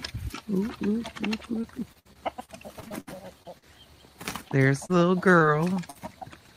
Ooh, ooh, ooh, There's the little girl.